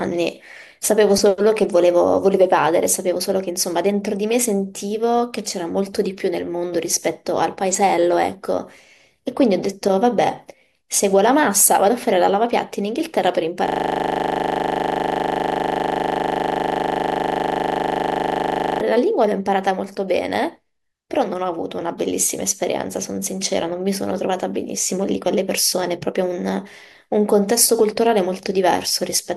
anni. Sapevo solo che volevo, volevo evadere, sapevo solo che insomma dentro di me sentivo che c'era molto di più nel mondo rispetto al paesello, ecco. E quindi ho detto, vabbè, seguo la massa, vado a fare la lavapiatti in Inghilterra per imparare la lingua l'ho imparata molto bene, però non ho avuto una bellissima esperienza, sono sincera, non mi sono trovata benissimo lì con le persone, è proprio un, un contesto culturale molto diverso